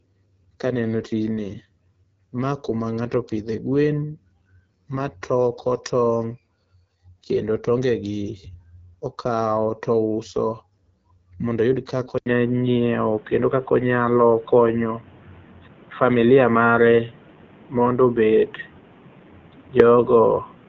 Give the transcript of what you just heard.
Kaneno tijni, ma kuma ng'ato opidhe gwen matoko tong' kendo tongegi okawo touso mondo oyud kaka onyalo nyiewo kendo kaka onyalo konyo familia mare mondo obed jogo